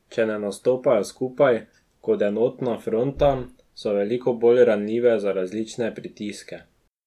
Če ne nastopajo skupaj, kot enotna fronta, so veliko bolj ranljive za različne pritiske.